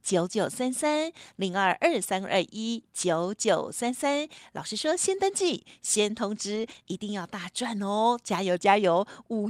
九九三三零二二三二一九九三三。老师说先登记，先通知，一定要大。赚哦！加油加油！五